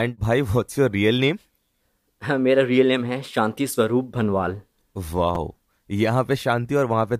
and भाई what's your real name हाँ मेरा रियल नेम है शांति स्वरूप भनवाल वाओ यहाँ पे शांति और वहाँ पे